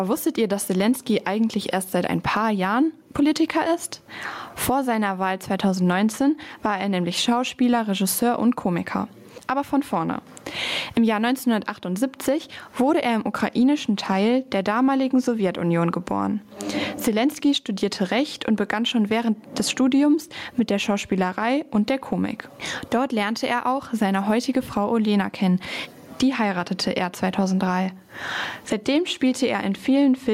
wusstet ihr, dass Zelensky eigentlich erst seit ein paar Jahren Politiker ist? Vor seiner Wahl 2019 war er nämlich Schauspieler, Regisseur und Komiker. Aber von vorne. Im Jahr 1978 wurde er im ukrainischen Teil der damaligen Sowjetunion geboren. Zelensky studierte Recht und begann schon während des Studiums mit der Schauspielerei und der Komik. Dort lernte er auch seine heutige Frau Olena kennen. Die heiratete er 2003. Seitdem spielte er in vielen